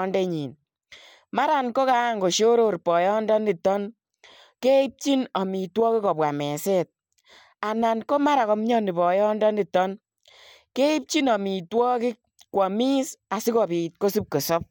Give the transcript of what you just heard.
boyoondenyiin mara ko kaan ko shoror boyondenition keipchiin amitwagiik kobwaah mezeet Anan mara kamiani boyondenition keipchiin amitwagiik asikosipkosoop.